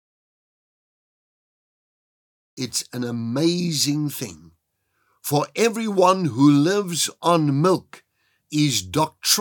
solid food. It's an amazing thing. For everyone who lives on milk is